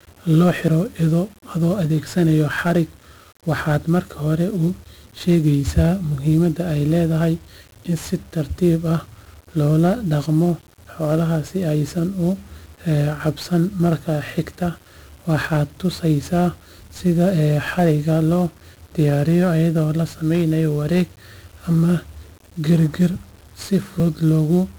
looxiro ido adoo adeegsanaya xarig waxaad marka hore u sheegaysaa muhiimadda ay leedahay in si tartiib ah loola dhaqmo xoolaha si aysan u cabsan marka xigta waxaad tusaysaa sida xarigga loo diyaariyo iyadoo la sameeyo wareeg ama girgir si fudud loogu